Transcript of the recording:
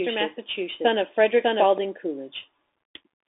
Massachusetts, son of Frederick Spaulding Coolidge.